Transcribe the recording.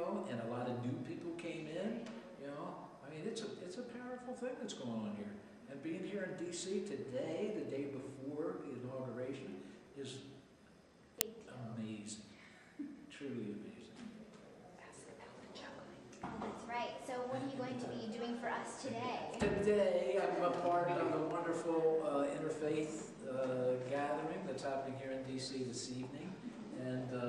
know, and a lot of new people came in, you know. I mean, it's a, it's a powerful thing that's going on here. And being here in D.C. today, the day before the inauguration, is amazing. Truly amazing. about the Oh, that's right. So what are you going to be doing for us today? Today, I'm a part of a wonderful uh, interfaith uh, gathering that's happening here in D.C. this evening. And